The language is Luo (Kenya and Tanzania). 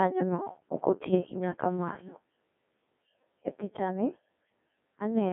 kanyo ok otieko nyaka malo. E picha ni aneno